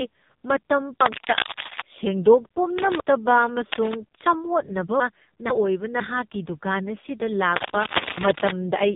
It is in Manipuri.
ꯃꯇꯝ ꯄꯨꯝꯅꯃꯛꯇ ꯁꯦꯡꯗꯣꯛꯇꯕ ꯑꯃꯁꯨꯡ ꯆꯃꯣꯠꯅꯕ ꯑꯣꯏꯕꯅ ꯅꯍꯥꯛꯀꯤ ꯗꯨꯀꯥꯟ ꯑꯗꯨꯗ ꯂꯥꯛꯄ ꯃꯇꯝꯗ ꯑꯩ